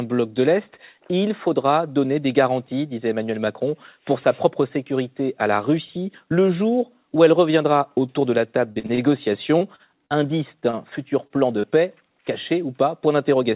bloc de l'Est. Il faudra donner des garanties, disait Emmanuel Macron, pour sa propre sécurité à la Russie le jour où elle reviendra autour de la table des négociations. Indice d'un futur plan de paix, caché ou pas, point d'interrogation.